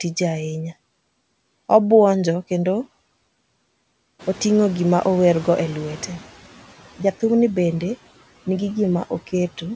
tije ahinya obuonjo kendo oting'o gima ower go e lwete. Jathum ni bende nigi gima oketo